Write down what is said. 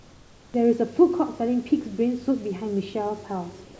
there is a food court selling pig's brain soup behind Mechelle's house